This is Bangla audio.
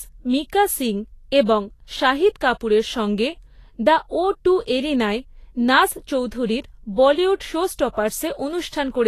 মিকা সিং এবং শহীদ কাপুরের সঙ্গে দ্য ওটু এরিনায় নাজ চৌধুরীর বলিউড শোস্টপার্সে অনুষ্ঠান